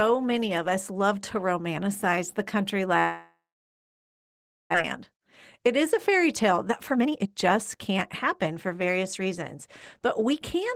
many of us love to romanticize the country life land. It is a fairy tale that for many it just can't happen for various reasons. But we can,